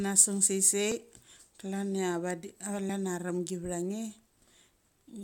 vanasung sas klom chia vadi aramgi varan nge